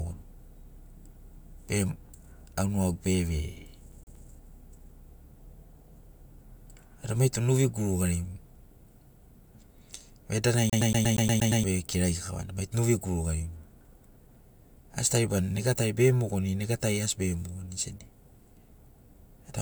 moḡoni be au nuḡagu bere vei vada maitu nuvi guruḡari vedanaḡina bekirari kavana maitu nuvi guruḡari moḡo asi taribani nega tai be moḡonini nega tai asi be moḡonini sena vada